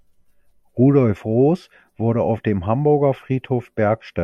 Rudolf Roß wurde auf dem Hamburger Friedhof Bergstedt